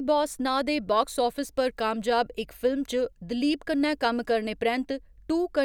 बास नांऽ दे बाक्स आफिस पर कामयाब इक फिल्म च दिलीप कन्नै कम्म करने परैंत्त टू